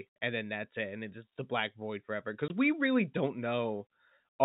and then that's it and it's the black void forever because we really don't know